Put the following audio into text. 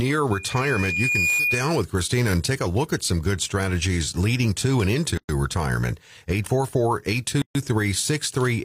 near retirement, you can sit down with Kristina and take a look at some good strategies leading to and into retirement. 844 823 6387,